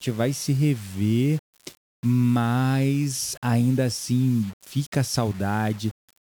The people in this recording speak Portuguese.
vai se rever, mas ainda assim fica a saudade.